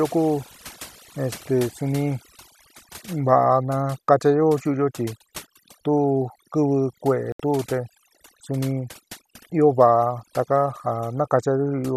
ku este suni va'a nakachayó yu'uyo chi tu kɨvɨ kue'é tu te suni ɨó va taka ja nakachayó yu'uyo